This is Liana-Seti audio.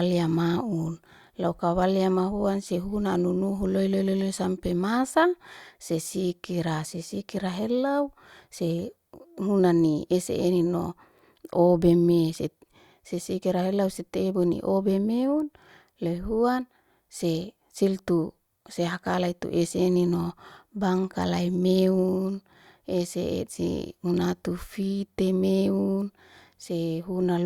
kawalyamaun. La kawalya mahuan sehuna aninoho loy loy loy loy sampe masa, sesikira. Sesikira helo se hunani, ese enino obeme. Sesikira lau setebuni obemeun, lehuan se seltu sehakay tu ese nino. Bangakali meun ese se unatu fitemeun se huna